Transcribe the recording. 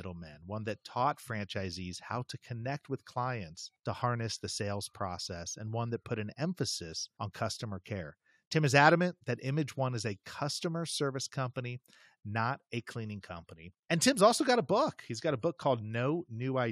middlemen, one that taught franchisees how to connect with clients to harness the sales process, and one that put an emphasis on customer care. Tim is adamant that Image One is a customer service company not a cleaning company. And Tim's also got a book. He's got a book called No New